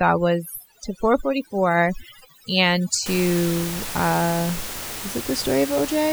saw was to 444 and to uh, was it the story of oj